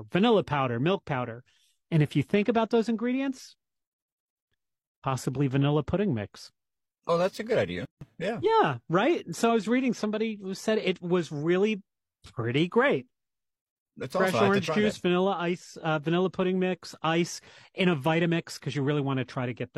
vanilla powder, milk powder. And if you think about those ingredients, possibly vanilla pudding mix. Oh, that's a good idea. Yeah. Yeah. Right. So I was reading somebody who said it was really pretty great. It's fresh orange juice, that. vanilla ice, uh, vanilla pudding mix, ice, in a Vitamix because you really want to try to get